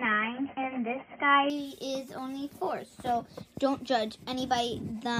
nine, and this guy is only four. So don't judge anybody them